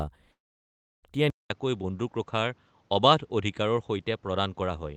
ব্যক্তিয়ে নিজাকৈ বন্দুক ৰখাৰ অবাধ অধিকাৰৰ সৈতে প্ৰদান কৰা হয়?